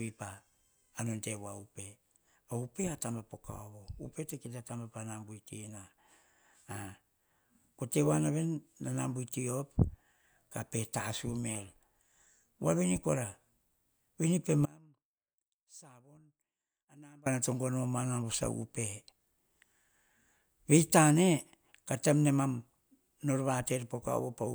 wii pa, a non te va upe. A upe taba poh kavovo, kita taba pah naba vuitina. Koh tavoa naveni naba vui ti op kaah pe tasu ne er. Woaveni kora, veni pemam, gano momoana voso a upe. Veitane, pah nor vate er poh kaovo mene kiove pah